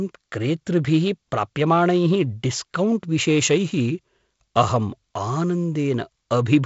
क्रेतृभिः प्राप्यमाणैः डिस्कौण्ट् विशेषैः अहम् आनन्देन